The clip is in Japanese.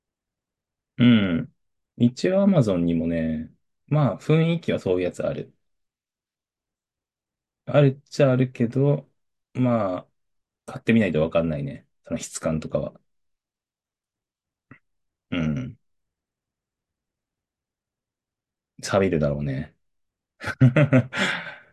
うん。一応 Amazon にもね、まあ雰囲気はそういうやつある。あるっちゃあるけど、まあ、買ってみないとわかんないね。その質感とかは。うん。錆びるだろうね。